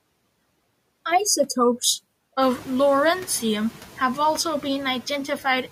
Isotopes of lawrencium have also been identified